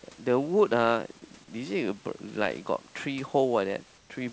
the wood ah is it you b~ like got three hole like that three